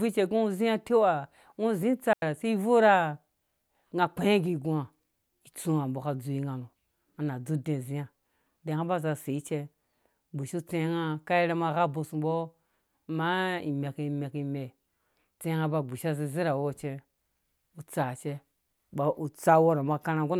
bvui cɛ gɛ ngo zĩngɔ uteuha ngɔ zĩ utsaha si bvurha nga kpɛ̃ɛ̃ gigunga itsũwã ha mbɔ ka dzowe nga nɔ nga na dzun dĩĩ zĩnga de nga ba za sei ce gbishu tsenga kau rham agha boimbo maa imski i mɛk tsɛ̃nga ba gbisha zeɔ ze rlawɔ cɛ utsaha cɛ ba utsa wɔrɔ mbɔ ka kãrhaã nggura